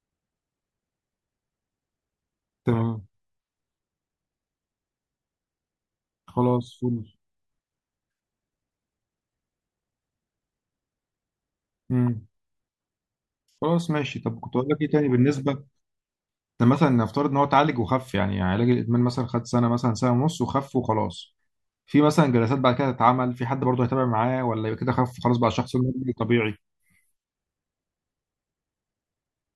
تمام خلاص فل مم. خلاص ماشي طب كنت اقول لك ايه تاني بالنسبة ده مثلا نفترض ان هو اتعالج وخف يعني علاج الادمان مثلا خد سنة مثلا سنة ونص وخف وخلاص في مثلا جلسات بعد كده تتعمل في حد برضه هيتابع معاه ولا يبقى كده خف خلاص بقى شخص نورمالي طبيعي